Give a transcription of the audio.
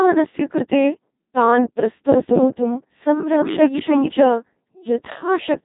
कृते तान् प्रस्तोतुं, संरक्षयितुं च यथाशक्ति